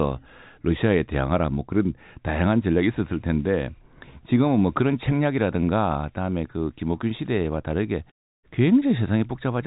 러시아에 대항하라 뭐 그런 다양한 전략이 있었을 텐데 지금은 뭐 그런 책략이라든가 다음에 그 김옥균 시대와 다르게 굉장히 세상이 복잡하지